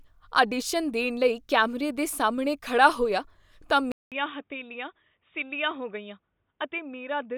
audition ਦੇਣ ਲਈ ਕੈਮਰੇ ਦੇ ਸਾਹਮਣੇ ਖੜ੍ਹਾ ਹੋਇਆ ਤਾਂ ਮੇਰੀਆਂ ਹਥੇਲੀਆਂ ਸਿੱਲ੍ਹਿਆ ਹੋ ਗਈਆਂ ਅਤੇ ਮੇਰਾ ਦਿਲ